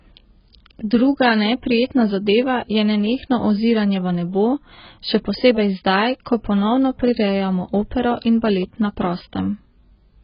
Druga neprijetna zadeva je nenehno oziranje v nebo, še posebej zdaj, ko ponovno prirejamo opero in balet na prostem.